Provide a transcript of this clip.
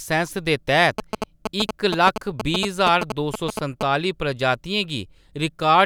licence दे तैह्‌‌‌त इक लक्ख दो सौ संताली प्रजातियें गी रिकार्ड